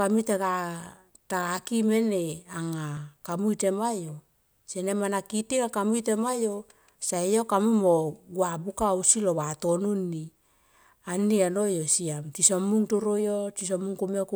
kamitaga ki mene nga. Kamui tema yo sene ma kiti nga kamui tema yo sae yo kamui mo gua buka ausi lo vatono ni ani anoyo siam tison mung taro yo tison mung komia